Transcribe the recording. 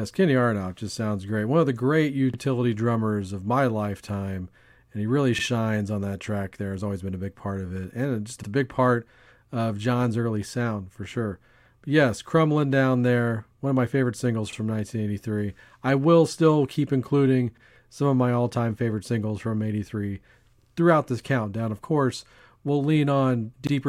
yes, Kenny Aronoff just sounds great. One of the great utility drummers of my lifetime, and he really shines on that track there. Has always been a big part of it, and just a big part of John's early sound for sure. But yes, Crumbling Down there, one of my favorite singles from 1983. I will still keep including some of my all time favorite singles from 83 throughout this countdown. Of course, we'll lean on deeper